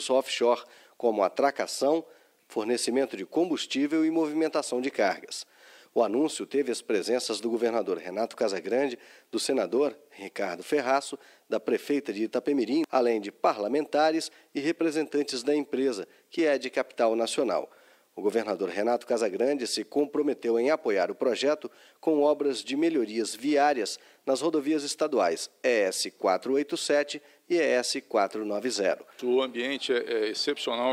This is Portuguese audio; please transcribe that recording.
offshore, como atracação, fornecimento de combustível e movimentação de cargas. O anúncio teve as presenças do governador Renato Casagrande, do senador Ricardo Ferraço, da prefeita de Itapemirim, além de parlamentares e representantes da empresa, que é de capital nacional. O governador Renato Casagrande se comprometeu em apoiar o projeto com obras de melhorias viárias nas rodovias estaduais ES 487 e ES 490. O ambiente é, é excepcional,